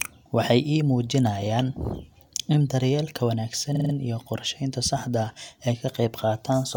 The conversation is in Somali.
waxay ii muujiyaan in daryeelka wanaagsan iyo qorsheynta saxda ah ay ka qeyb qaataan